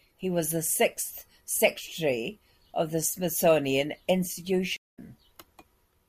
He was the sixth Secretary of the Smithsonian Institution.